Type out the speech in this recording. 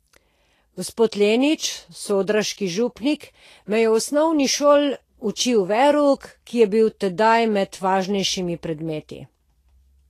Gospod Lenič, sodraški župnik, me je v osnovni šoli učil verouk, ki je bil tedaj med važnejšimi predmeti.